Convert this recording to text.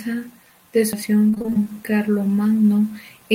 de su relación con Carlomagno